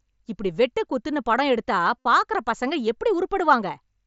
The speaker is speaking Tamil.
இப்படி வெட்டு குத்து என்று படம் எடுத்தா பாக்குற பசங்க எப்படி உருப்படுவாங்க